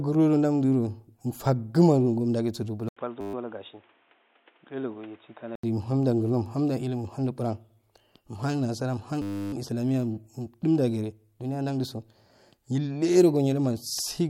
jaurukuju nanjuju fagma mumjanguso bulo bal wala gasi rerogo wasi kanaji umnanida grno jamhande ilimu jam nan inquran umhan nasara umhan islamiya dindangegere juniya jamjuso nike sa joma sai